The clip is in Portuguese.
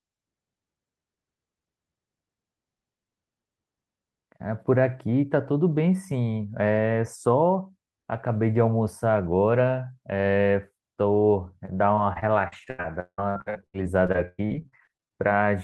Ah, por aqui tá tudo bem, sim. É só acabei de almoçar agora, é, tô é, dar uma relaxada, dar uma tranquilizada aqui, para